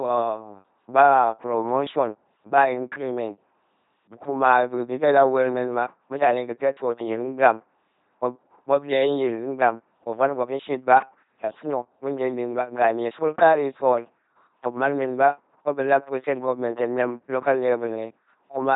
ba promotion ɓa increment, kuma bi ga̱pe nɗe la weel men ma, mutani ga̱pe ntwoot nyil ngam, muop muop muop nɗe nyil ngam muop waan muop nshit ba nɗasa̱na̱, ma̱n ɗe nɗa̱a̱n ba, ga̱ nie sorl kari sool, muop man men ba muop nɗe la pa̱ state government tong nem local level nni, kuma